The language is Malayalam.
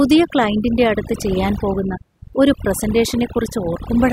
പുതിയ ക്‌ളൈന്‍റിന്‍റെ അടുത്ത് ചെയ്യാൻ പോകുന്ന ഒരു പ്രസന്റേഷനെക്കുറിച്ച് ഓര്‍ക്കുമ്പഴാ.